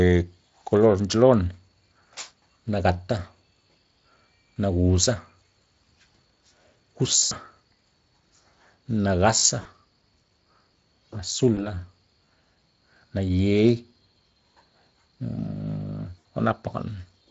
kolor ncholon nagata, nagusa, gusa', nagaza, azula', nayei' jwanapa jwa'n.